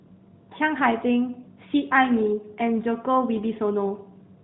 Chiang Hai Ding Seet Ai Mee and Djoko Wibisono